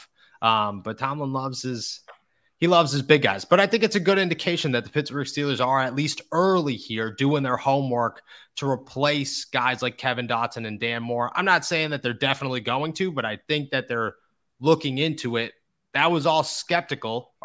um, but tomlin loves his he loves his big guys but i think it's a good indication that the pittsburgh steelers are at least early here doing their homework to replace guys like kevin dotson and dan moore i'm not saying that they're definitely going to but i think that they're looking into it that was all skeptical